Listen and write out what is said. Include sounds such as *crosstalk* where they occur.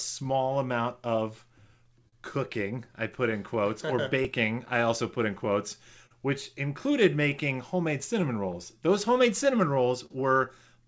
small amount of cooking. I put in quotes or *laughs* baking. I also put in quotes, which included making homemade cinnamon rolls. Those homemade cinnamon rolls were